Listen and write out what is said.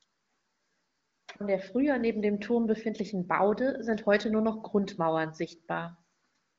Von der früher neben dem Turm befindlichen Baude sind heute nur noch Grundmauern sichtbar.